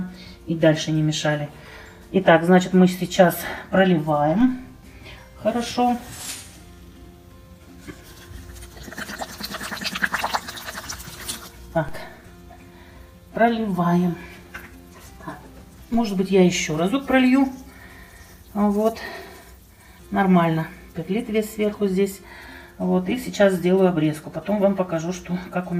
и дальше не мешали. Итак, значит, мы сейчас проливаем хорошо. Так, проливаем. Может быть, я еще разок пролью. Вот. Нормально. Прилит вес сверху здесь. Вот. И сейчас сделаю обрезку. Потом вам покажу, что, как у